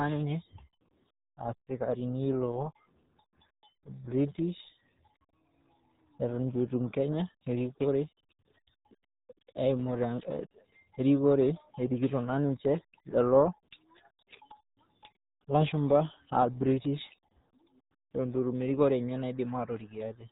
naa ninye aa sikarini loo r British Eton itu etum Kenya erikore.